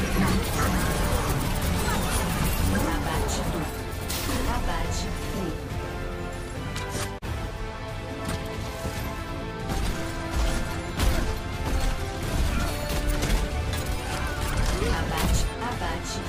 Abate, abate,